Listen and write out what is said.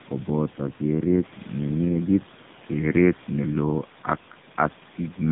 koboto keret nenegit, keret neloo ak